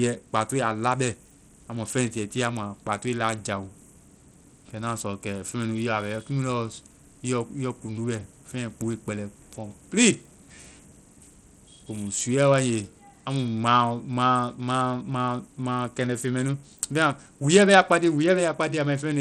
kpatoe, a labɛ. Amu feŋ tiiɛ-tiiɛ a, a kpatoe laa jao. Kɛ na sɔ kɛ feŋ mɛ nu, i yɔ a bɛ kiimu lɔ i yɔ kuŋdu bɛ. Feŋ kpoe kpɛlɛ. Komu siiɛ wae nge, maa, maa, maa, maa kɛndɛfeŋ mɛ nu. Wuuɛ bɛ a kpatiie-wuuɛ bɛ a kpatiie a mai, feŋ mɛ